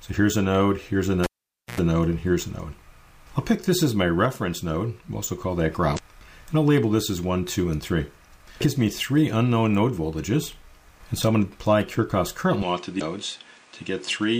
So here's a node, here's a a node, and here's a node. I'll pick this as my reference node. We'll also call that ground. And I'll label this as 1, 2, and 3. It gives me three unknown node voltages. And so I'm going to apply Kirchhoff's current law to these nodes to get three